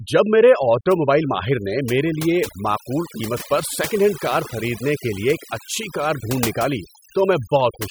جب میرے آٹوموبائل ماہر نے میرے لیے معقول قیمت پر سیکنڈ ہینڈ کار خریدنے کے لیے ایک اچھی کار ڈھونڈ نکالی تو میں بہت خوش